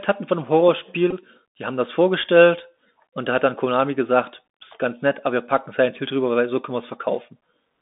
hatten von einem Horrorspiel. Die haben das vorgestellt und da hat dann Konami gesagt, ist ganz nett, aber wir packen Silent Hill drüber, weil so können wir es verkaufen.